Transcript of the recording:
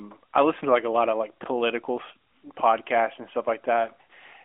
I listen to like a lot of like political podcasts and stuff like that.